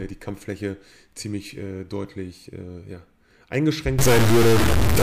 die Kampffläche ziemlich äh, deutlich äh, ja, eingeschränkt sein würde. Da